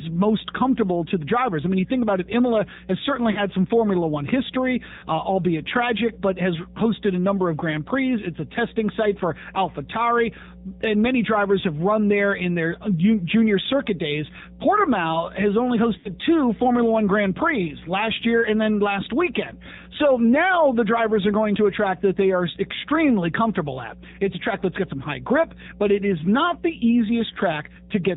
most comfortable to the drivers. I mean, you think about it, Imola has certainly had some Formula One history uh, albeit tragic, but has hosted a number of Grand Prix. It's a testing site for AlphaTauri, and many drivers have run there in their uh, junior circuit days. Portimao has only hosted two Formula One Grand Prix last year and then last weekend. So now the drivers are going to a track that they are extremely comfortable at. It's a track that's got some high grip, but it is not the easiest track to get